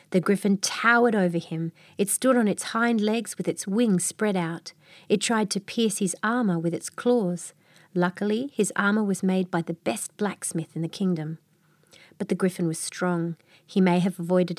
The griffin towered over him. It stood on its hind legs with its wings spread out. It tried to pierce his armor with its claws. Luckily, his armour was made by the best blacksmith in the kingdom. But the griffin was strong. He may have avoided